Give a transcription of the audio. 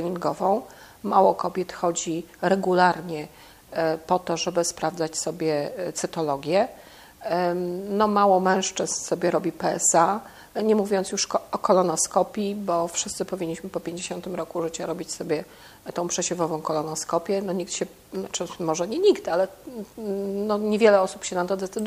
screeningową, mało kobiet chodzi regularnie e, po to, żeby sprawdzać sobie e, cytologię. No mało mężczyzn sobie robi PSA, nie mówiąc już o kolonoskopii, bo wszyscy powinniśmy po 50 roku życia robić sobie tą przesiewową kolonoskopię. No nikt się, znaczy może nie nikt, ale no niewiele osób się na to decyduje.